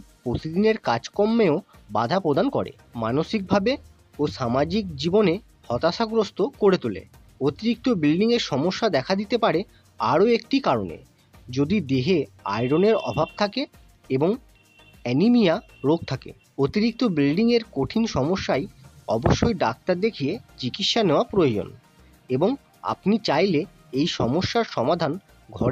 প্রতিদিনের কাজকর্মেও বাধা প্রদান করে মানসিকভাবে ও সামাজিক জীবনে হতাশাগ্রস্ত করে তোলে অতিরিক্ত ব্লিডিংয়ের সমস্যা দেখা দিতে পারে আরও একটি কারণে যদি দেহে আয়রনের অভাব থাকে এবং অ্যানিমিয়া রোগ থাকে অতিরিক্ত ব্লিডিংয়ের কঠিন সমস্যায় অবশ্যই ডাক্তার দেখিয়ে চিকিৎসা নেওয়া প্রয়োজন এবং আপনি চাইলে এই সমস্যার সমাধান ঘরে